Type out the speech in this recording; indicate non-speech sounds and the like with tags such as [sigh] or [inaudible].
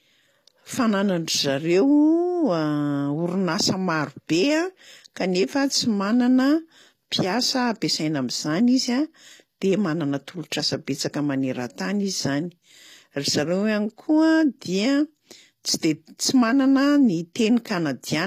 fananan-dry zareo [hesitation] orinasa marobe a kanefa tsy manana mpiasa ampiasaina am'zany izy a, de manana tolotr'asa betsaka maneran-tany izy zany. Ry zareo ihany koa dia tsy de- tsy manana ny teny kanadiana